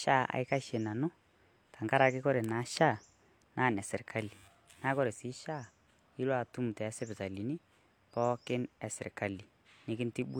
SHA aikashe nanu tenkaraki kore naa SHA naa ene sirkali. Naa ore sii SHAA ilo atum to sipitalini pookin e sirkali nikintibuni